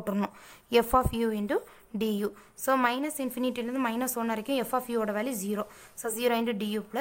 போட்டுடணும் F of you into du so minus இன்ஃபினிட்டிலேருந்து minus one வரைக்கும் எஃப் ஆஃப் யூவோட value zero so zero into due